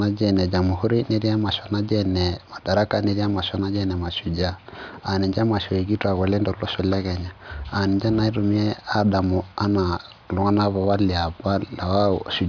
naji ene jamhuri netii emasho naji ene madaraka netii emasho naji ene mashujaa aa ninche imashoi kituak oleng tolosho le kenya aa ninche naa itumiai aadamu anaa iltung'anak apa liapa lapa